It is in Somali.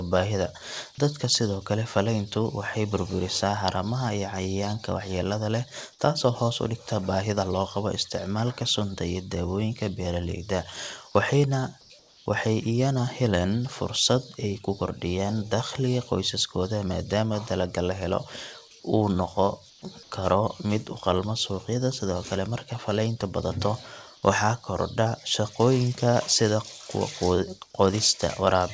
baahida dadka sidoo kale falayntu waxay burburisaa haramaha iyo cayayaanka waxyeellada leh taasoo hoos u dhigta baahida loo qabo isticmaalka sunta iyo daawooyinka beeraleyda waxay iyana helaan fursad ay ku kordhiyaan dakhliga qoysaskooda maadaama dalagga la helo uu noqon karo mid u qalma suuqyada sidoo kale marka falayntu badato waxaa kordha shaqooyinka sida kuwa qodista, waraabinta,